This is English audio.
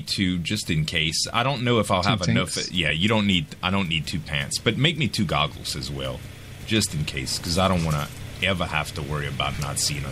two just in case. I don't know if I'll two have tanks. enough. Yeah, you don't need. I don't need two pants, but make me two goggles as well, just in case, because I don't want to ever have to worry about not seeing